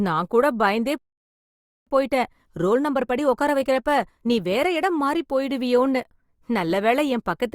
நான் கூட பயந்தே போயிட்டேன் .ரோல் நம்பர் படி உட்கார வைக்கிறப்ப நீ வேற இடம் மாறி போயிடுவியோன்னு.நல்லபடியா என் பக்கத்திலேயே